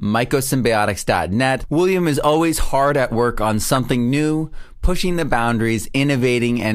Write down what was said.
mycosymbiotics.net. William is always hard at work on something new, pushing the boundaries, innovating, and